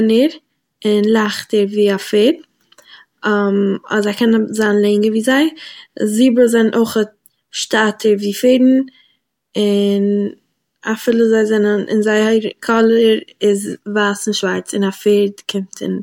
קלענער און לייכטער ווי א פערד זיי קענען זיין לענגער ווי זיי, זיברא זענען אויכעט שטאטער ווי פרערדן און אפילו זיי זענען אין זייער קאלער זענען ווייס און שווארץ און א פערד קומט אין